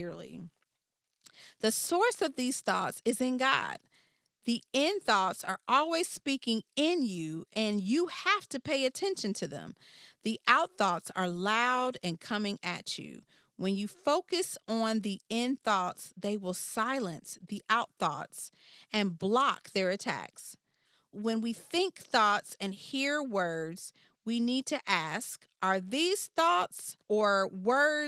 clearly. The source of these thoughts is in God. The in thoughts are always speaking in you, and you have to pay attention to them. The out thoughts are loud and coming at you. When you focus on the in thoughts, they will silence the out thoughts and block their attacks when we think thoughts and hear words, we need to ask Are these thoughts or words